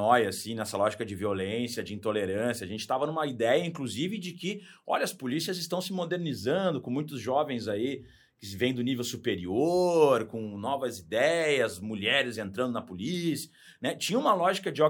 assim, nessa lógica de violência, de intolerância. A gente tava numa ideia, inclusive, de que, olha, as polícias estão se modernizando com muitos jovens aí que vêm do nível superior, com novas ideias, mulheres entrando na polícia, né? Tinha uma lógica de